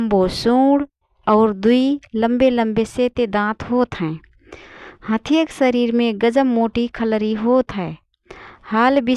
सुँड और दुई लम्बे लम्बे सेते दाँत होतहएँ । हथियक शरीरमे गजब मोटी खलरी होतहए । हाल